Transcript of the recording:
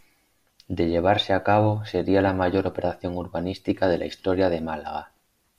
De llevarse a cabo sería la mayor operación urbanística de la historia de Málaga.